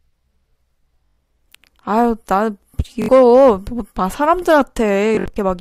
아유, 나, 이거, 뭐, 막 사람들한테 이렇게 막